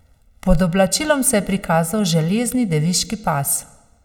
Pod oblačilom se je prikazal železni deviški pas.